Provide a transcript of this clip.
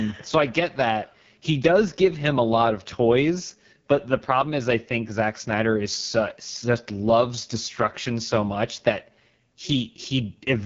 so I get that. He does give him a lot of toys, but the problem is I think Zack Snyder is such, just loves destruction so much that he he